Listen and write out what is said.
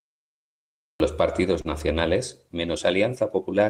los partidos nacionales, menos Alianza Popular,